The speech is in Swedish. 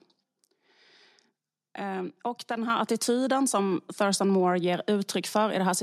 Ehm, och den här attityden som Thurston Moore ger uttryck för i det här